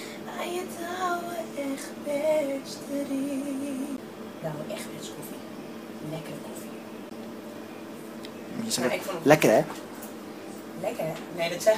aan je touwen echt best erin. Nou, echt best koffie. Lekker koffie. Nou, lekker hè? Lekker hè? Nee, dat zeggen